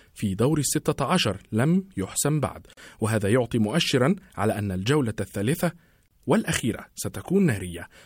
في دور ال 16 لم يحسم بعد وهذا يعطي مؤشرا على ان الجوله الثالثه والاخيره ستكون ناريه